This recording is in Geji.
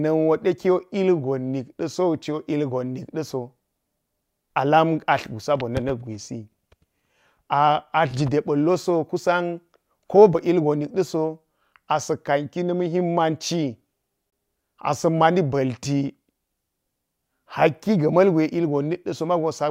ga̱na̱n wo ɗe kyo ilgon na̱kɗe sowuco ilgon-nakda so-alam atl wu saboni ilgwisi a atl ga̱ deba̱l wo ko ba̱ ilgon na̱kɗa̱ so sa kanki na̱ muhimmanci asa̱ mani mbalti hakki ga̱ ma̱lgwe ilgon mikɗa sogo sa